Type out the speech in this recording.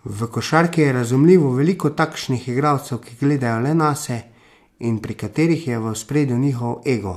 V košarki je razumljivo veliko takšnih igralcev, ki gledajo le nase in pri katerih je v ospredju njihov ego.